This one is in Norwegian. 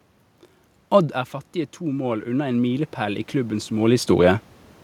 Odd er fattige to mål unna en milepæl i klubbens målhistorie.